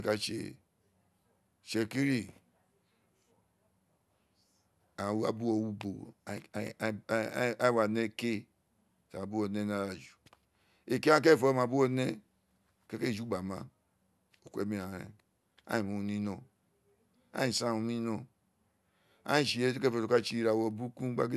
re ka tse itsẹkírì agháàn wa bu uwo wi ubo éè wa ne eké tí agháàn wa bu uwo ne ní ara ju eké kéiènfo agháàn ma bu uwo ne. kéké ejú gba má ó ku emi agháàn rén agháàn éè mu urun ní inọ. aghààn éè sàn urun ní inó agháàn éè tsi ireye kérènfọ tí o ka tse irawọ burúkún gba gin